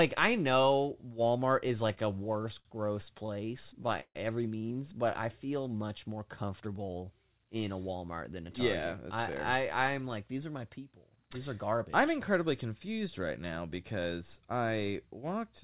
like I know Walmart is like a worse gross place by every means, but I feel much more comfortable in a Walmart than a Target. Yeah, that's I, fair. I, I'm like, these are my people. These are garbage. I'm incredibly confused right now because I walked.